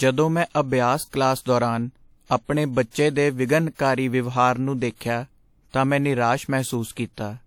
ਜਦੋਂ ਮੈਂ ਅਭਿਆਸ ਕਲਾਸ ਦੌਰਾਨ ਆਪਣੇ ਬੱਚੇ ਦੇ ਵਿਘਨਕਾਰੀ ਵਿਵਹਾਰ ਨੂੰ ਦੇਖਿਆ ਤਾਂ ਮੈਂ ਨਿਰਾਸ਼ ਮਹਿਸੂਸ ਕੀਤਾ।